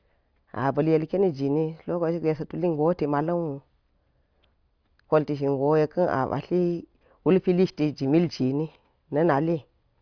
aba̱l ilkeni jini loka̱ci gwa̱i sa̱ tuli goti ma̱la̱nwu, kolti shingo yekka a pa̱lti kulpi lishti ji na̱ ṉalin